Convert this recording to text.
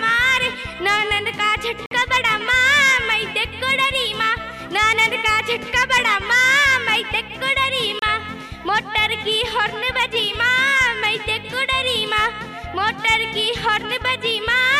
की हॉर्न बजी माँ मैं देखो डरी माँ मोटर की हॉर्न बजी माँ